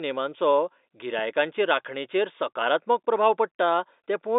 नेमांचो गिरायकांचे राखणेचेर सकारात्मक प्रभाव पडटा तें पळोवन